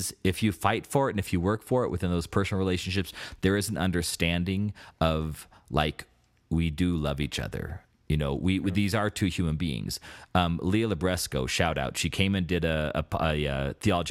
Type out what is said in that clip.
if you fight for it and if you work for it within those personal relationships, there is an understanding of like, we do love each other you know, we, we these are two human beings. Um, Leah Libresco, shout out. She came and did a, a, a, uh, theology